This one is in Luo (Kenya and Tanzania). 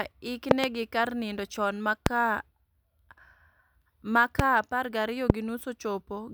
ik ne gi kar nindo chon ma ka apar gariyo gi nus ochopo,